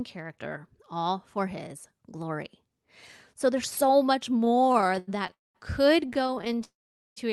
character, all for His glory. So there's so much more that could go into a